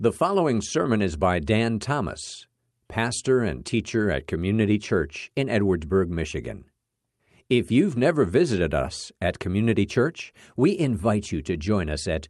The following sermon is by Dan Thomas, pastor and teacher at Community Church in Edwardsburg, Michigan. If you've never visited us at Community Church, we invite you to join us at